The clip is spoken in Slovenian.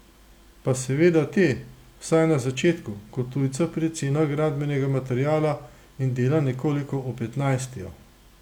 Pa seveda te, vsaj na začetku, kot tujca pri cenah gradbenega materiala in dela nekoliko opetnajstijo.